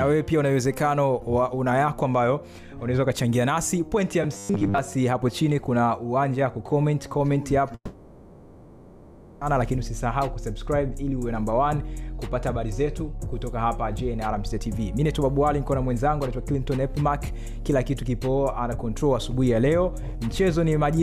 wewe pia una uwezekano una yako ambayo unaweza ukachangia nasi pointi ya msingi basi hapo chini kuna uwanja ku comment comment hapo sana lakini usisahau kusubscribe ili uwe namba 1 kupata habari zetu kutoka hapa jnr msita tv mi naitwa babuali niko na mwenzangu anaitwa clinton epmark kila kitu kipo ana control asubuhi ya leo mchezo ni majira